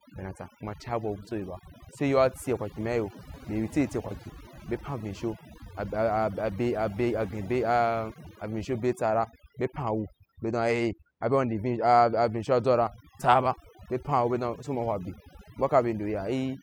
bye natsa kuma cià vo butso bye ba saī a ti wa kwaki mayi ya bye, ri bi tse bye ti wa kwaki bye pan vín soo a a be a be a gín be a vín sho be tsa ra bye pan gu bye dan a’e a bye a gu nde avín sho a dʒwara, tsa ba, bye pan gu dan sai kuma hwa be im ba ha ke ba bye pan gu ya i